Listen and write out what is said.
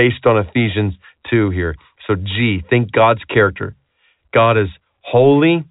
based on Ephesians 2 here. So G, think God's character. God is holy,